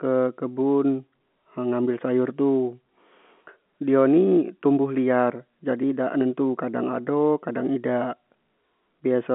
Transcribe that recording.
ke kebun ngambil sayur tu dio ni tumbuh liar. kadang dak nentu kadang ado kadang idak, biaso